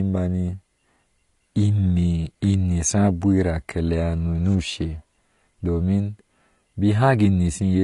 nin bani ime in nyisha a ŋwira akele hano nu ushe domin in bahaki nyishi